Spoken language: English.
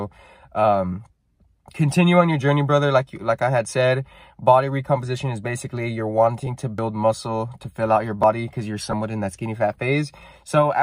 um, continue on your journey, brother. Like you, like I had said, body recomposition is basically you're wanting to build muscle to fill out your body because you're somewhat in that skinny fat phase. So